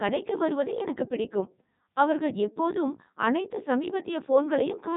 கடைக்கு வருவது எனக்குப் பிடிக்கும். அவர்கள் எப்போதும் அனைத்து சமீபத்திய போன்களையும்